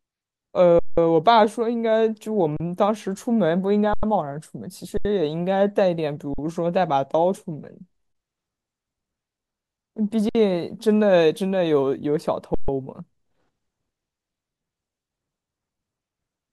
呃，我爸说应该就我们当时出门不应该贸然出门，其实也应该带一点，比如说带把刀出门，嗯毕竟真的真的有有小偷嘛。